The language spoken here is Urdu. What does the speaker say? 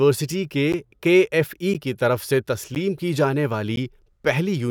university K K F E کی طرف سے تسلیم کی جانے والی پہلی